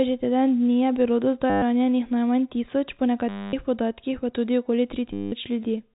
že teden dni, je bilo do zdaj ranjenih najmanj tisoč, po nekaterih podatkih pa tudi okoli tri tisoč ljudi.